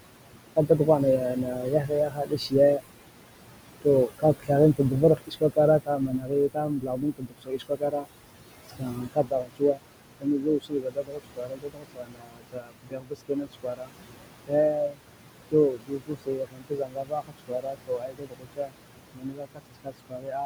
ka dadawa yahayaha da siye to ka ktha ya nta davre hiskwera, ka mbalduwe bigha dawassa hiskarkar nicka, ka bhancuwe cewa ga dada ghu na cka kwara a bigha ckina zda kwara hee to juwa fte hina zagara ha ze dadahu ce mne ka ci skwaghaya